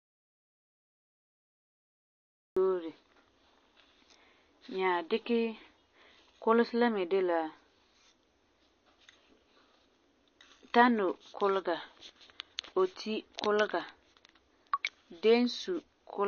zoore. Nyaa dikɛ kulesi la me de la, Tano kulega, Boti kulega, Densu